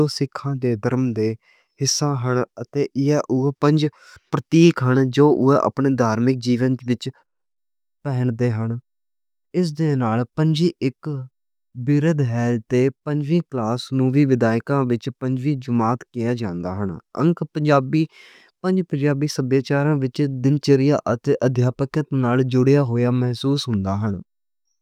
سکھاں دے دھرم دے حصہ ہن اتے یہ اوہ پنج پرتیک ہن۔ جو اوہ اپنے دھارمک جیون وچ پہن دے ہن۔ اس دے نال پنجویں کلاس نوں وی پنجویں جماعت کہا جاندا ہے۔ انک پنجابی سبھچار وچ دنچریہ اتے ادھیاپک نال جوڑیا ہویا محسوس ہوندا ہے۔